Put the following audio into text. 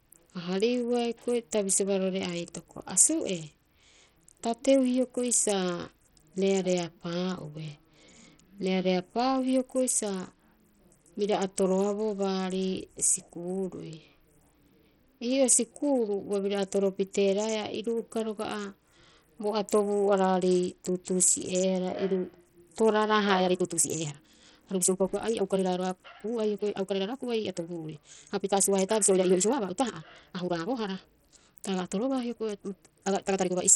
a harihua hioko'i, ta bisiobaa roo'ore aitoko, Asu'ee, tateu hioko'i, sa reareapaa'ue. Reareapaau hioko'i sa bira atoroaboo baarii sikuurui. Ii'oo sikuuru ua bira atoro piteeraeaa, iru uka roga'a bo atobuu'araarei tuutuusi'eehara iru tooraaraa haearei tuutuusi'eehara. Aru bisio'upa hukuia, ai a ukareraeaa roga'a kuu'ai hioko'i a ukareraea roga'a kuu'ai ii atobuuri. Hapita suaheetaa bisio oira iho'ihoaba utaha'a a huraabohara. Ta aga atorobaa hioko'i. Ta aga tarikobaa,